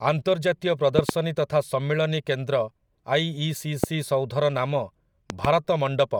ଆନ୍ତର୍ଜାତୀୟ ପ୍ରଦର୍ଶନୀ ତଥା ସମ୍ମିଳନୀ କେନ୍ଦ୍ର ଆଇଇସିସି ସୌଧର ନାମ ଭାରତ ମଣ୍ଡପମ୍